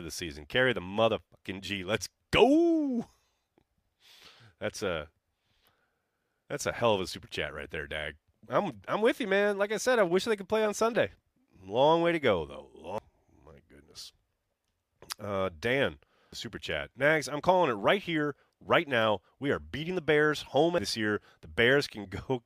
the season. Carry the motherfucking G. Let's go. That's a that's a hell of a super chat right there, Dag. I'm I'm with you, man. Like I said, I wish they could play on Sunday. Long way to go, though. Long My goodness. Uh, Dan, the super chat. Nags, I'm calling it right here right now. We are beating the Bears home and this year. The Bears can go